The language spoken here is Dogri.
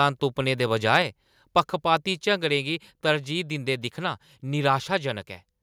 तुप्पने दे बजाए पक्खपाती झगड़ें गी तरजीह् दिंदे दिक्खना निराशाजनक ऐ।